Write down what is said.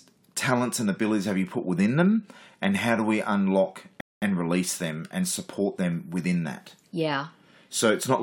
talents, and abilities have you put within them? And how do we unlock and release them and support them within that? Yeah. So it's not